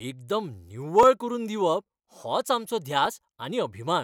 एकदम निव्वळ करून दिवप होच आमचो ध्यास आनी अभिमान.